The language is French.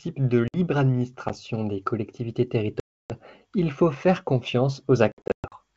de libre administration des collectivités territoriales, il faut faire confiance aux acteurs.